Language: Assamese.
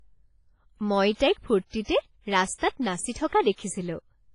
মই তাইক ফূৰ্তিতে ৰাস্তাত নাচি থকা দেখিছিলোঁ